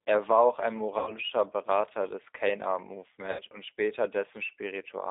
Er war auch ein „moralischer Berater“ des "Cana Movement" und später dessen Spiritual.